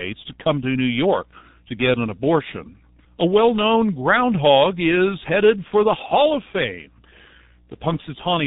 states to come to New York to get an abortion. A well known groundhog is headed for the Hall of Fame. The Punxsutawney